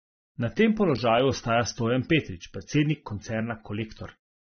Na tem položaju ostaja Stojan Petrič, predsednik koncerna Kolektor.